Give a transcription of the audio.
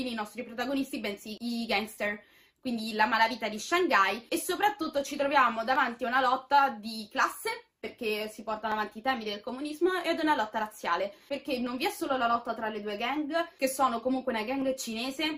i nostri protagonisti, bensì i gangster quindi la malavita di Shanghai e soprattutto ci troviamo davanti a una lotta di classe perché si portano avanti i temi del comunismo ed una lotta razziale, perché non vi è solo la lotta tra le due gang, che sono comunque una gang cinese,